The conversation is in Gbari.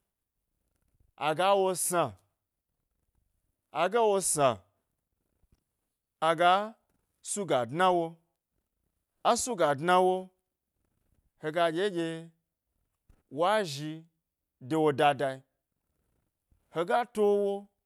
aga wo sna aga wo sna aga suga dna wo a suga dnawo hega ɗye ɗye wa zhi de wo dadayi hega towo,